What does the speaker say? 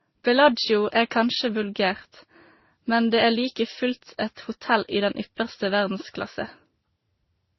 Bellagio er kanskje vulgært, men det er like fullt et hotell i den ypperste verdensklasse.